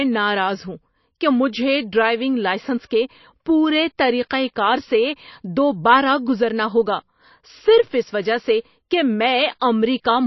ناراض ہوں کہ مجھے ڈرائیونگ لائسنس کے پورے طریقہ کار سے دوبارہ گزرنا ہوگا صرف اس وجہ سے کہ میں امریکہ